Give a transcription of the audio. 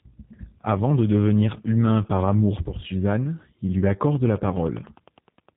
Avant de devenir humain par amour pour Susan, il lui accorde la parole...